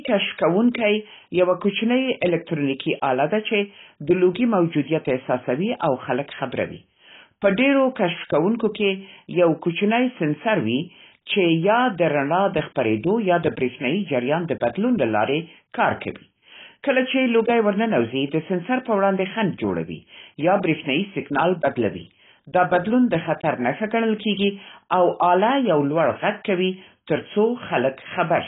کشف کوونکی یوه کوچنۍ الکترونیکي آله ده چې د لوګي موجودیت احساسوي او خلک خبروي. په ډېرو کشف کوونکو کې یو کوچنی سینسر وي چې یا د رڼا د خپرېدو یا د برېښنايي جریان بدلون له لارې کار کوي. کله چې لوګی ورننوزي، د سینسر پر وړاندې خنډ جوړوي یا برېښنايي سیګنال بدلوي. دا بدلون د خطر نښه ګڼل کېږي او آله یو لوړ غږ کوي تر څو خلک خبر